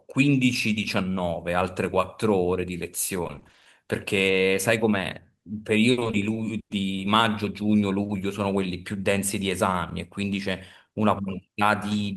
15-19, altre 4 ore di lezione, perché sai com'è? Il periodo di, lu- di maggio, giugno, luglio sono quelli più densi di esami e quindi c'è una quantità di,